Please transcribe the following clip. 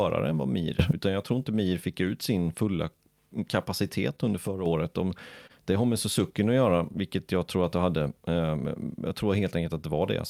förare än vad Mir. Utan jag tror inte Mir fick ut sin fulla kapacitet under förra året. det har med Suzuki att göra, vilket jag tror att det hade. Eh, jag tror helt enkelt att det var det